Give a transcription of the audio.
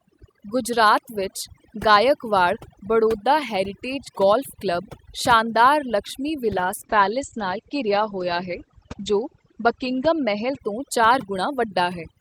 ਗੁਜਰਾਤ ਵਿੱਚ Gaekwad Baroda heritage golf club ਸ਼ਾਨਦਾਰ Laxmi Vilas palace ਨਾਲ ਘਿਰਿਆ ਹੋਇਆ ਹੈ ਜੋ ਬਕਿੰਘਮ ਮਹੱਲ ਤੋਂ ਚਾਰ ਗੁਣਾ ਵੱਡਾ ਹੈ।